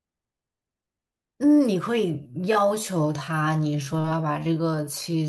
嗯，你可以要求他，你说要把这个 cheese